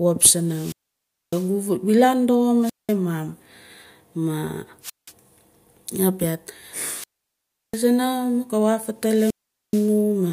pop sunum. wilaan doxo mum ma ni ga piaat sunum ka wafetele ma